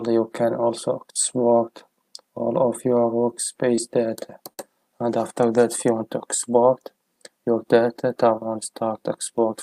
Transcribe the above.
you can also export all of your workspace data and after that if you want to export your data tab on start export